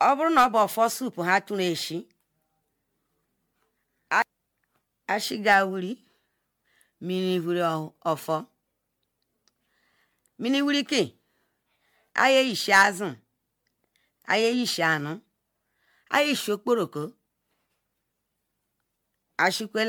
oburo nu obo ofor soup are choru esul mini wiri mini wiri ke aye yishal azu n aye ishi onu iya ishi okporoko